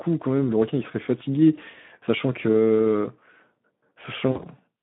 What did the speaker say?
quand même. Le requin, il serait fatigué, sachant que. Sachant...